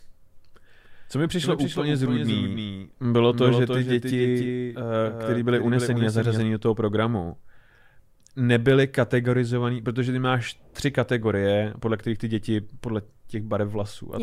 Co mi přišlo úplně zrůdný, bylo to, že ty děti, eh, které byly unesený a zařazený do toho programu, nebyly kategorizovaný, protože ty máš tři kategorie, podle kterých ty děti, podle těch barev vlasů a